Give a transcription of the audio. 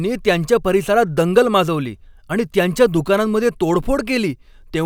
त्यांच्या परिसरात दंगल माजवली आणि त्यांच्या दुकानांमध्ये तोडफोड केली